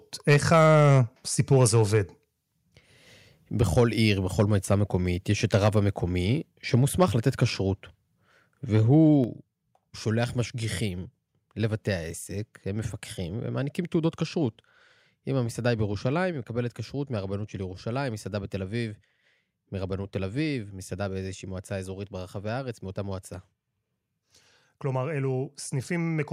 איך הסיפור הזה עובד? בכל עיר, בכל מועצה מקומית, יש את הרב המקומי שמוסמך לתת כשרות. והוא שולח משגיחים לבתי העסק, הם מפקחים ומעניקים תעודות כשרות. אם המסעדה היא בירושלים, היא מקבלת כשרות מהרבנות של ירושלים, מסעדה בתל אביב, מרבנות תל אביב, מסעדה באיזושהי מועצה אזורית ברחבי הארץ, מאותה מועצה. כלומר, אלו סניפים